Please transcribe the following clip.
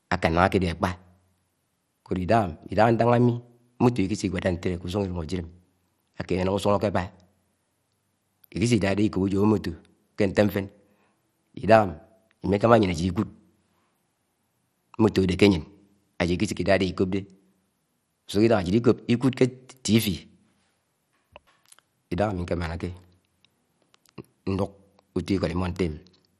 ãkan naha akede akpa nisáḏehe̱ iḏahá ntalami nkpo̱ uwad ikisi iwada ntei̱é ke̱ usuṉ ájid ámi, akene naha usún áké ábá jkúsi ida̱da̱ iko̱p ujo̱ mkpo̱ uwa ke nte nfen, idaha mmi ikákáma áyẹn aji̱ḍ ịkud nkpo uwad ke, ãye̱ṉ ajid, ikisi, idada, ikopde ṉsuho̱ idaha ojid ikúd ké ẽkéme ũtan iko, idaha, ami ñkemanake ndu̱k utu̱ ikọt imo̱ṇte ámi,